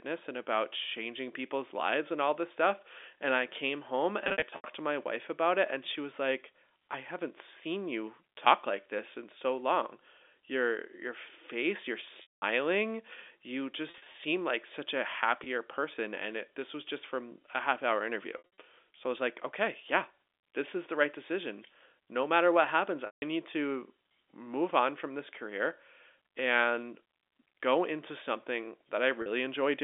fitness and about changing people's lives and all this stuff. And I came home and I talked to my wife about it and she was like, I haven't seen you talk like this in so long your your face you're smiling you just seem like such a happier person and it, this was just from a half hour interview so i was like okay yeah this is the right decision no matter what happens need to move on from this career and go into something that i really enjoy